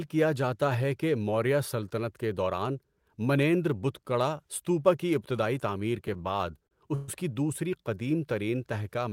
کیا جاتا ہے کہ موریہ سلطنت کے دوران منیندر بت کڑہ استوپا کی ابتدائی تعمیر کے بعد اس کی دوسری قدیم ترین تہہ کا